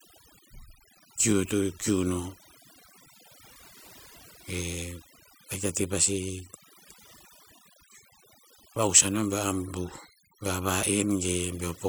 kiu eo to kiu no. E, ahikta pi pasi, va'us aneo beo abuh. Beo a va'en- ge beo